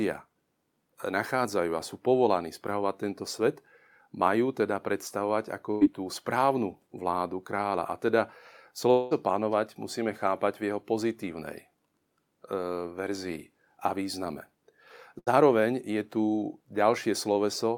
nachádzajú a sú povolaní spravovať tento svet, majú teda predstavovať akoby tú správnu vládu kráľa. A teda sloveso pánovať musíme chápať v jeho pozitívnej e, verzii a význame. Zároveň je tu ďalšie sloveso